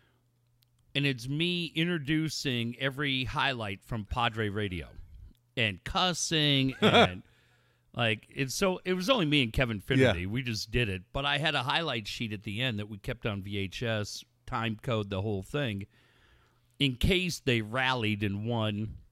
And it's me introducing every highlight from Padre Radio and cussing and. Like it's so it was only me and Kevin Finnerty. Yeah. We just did it. But I had a highlight sheet at the end that we kept on VHS, time code the whole thing, in case they rallied and won